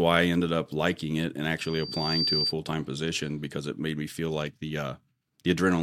why I ended up liking it and actually applying to a full time position because it made me feel like the uh, the adrenaline